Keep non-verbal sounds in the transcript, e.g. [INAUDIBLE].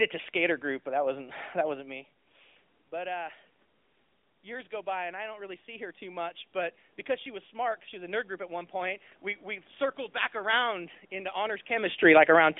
it to skater group, but that wasn't [LAUGHS] that wasn't me. But uh, years go by and I don't really see her too much, but because she was smart, because she was a nerd group at one point, we, we circled back around into honors chemistry, like around